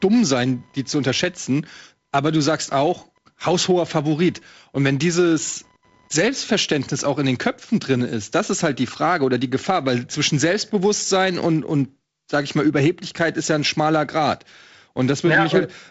dumm sein, die zu unterschätzen, aber du sagst auch, haushoher Favorit. Und wenn dieses Selbstverständnis auch in den Köpfen drin ist, das ist halt die Frage oder die Gefahr, weil zwischen Selbstbewusstsein und, und sage ich mal, Überheblichkeit ist ja ein schmaler Grad. Und das würde ja, mich, halt, äh,